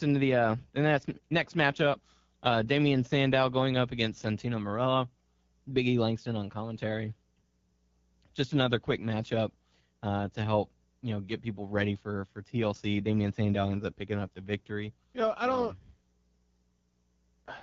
into the uh, the next, next matchup. Uh, Damian Sandow going up against Santino Marella. Biggie Langston on commentary. Just another quick matchup uh, to help you know get people ready for for TLC. Damian Sandow ends up picking up the victory. You know, I don't. Um, I